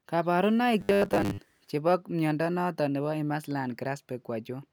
Kabarunaik choton chebo mnyondo noton nebo Imerslund Grasbeck ko achon ?